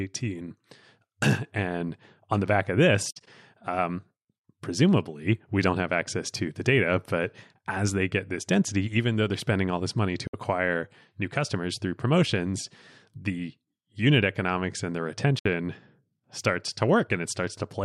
2018. and on the back of this, um, presumably we don't have access to the data, but as they get this density, even though they're spending all this money to acquire new customers through promotions, the unit economics and the retention starts to work and it starts to play